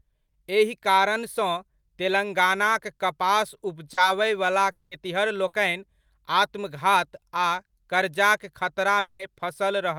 एहि कारणसँ तेलंगानाक कपास उपजाबयवला खेतिहरलोकनि आत्मघात आ करजाक खतरामे फँसल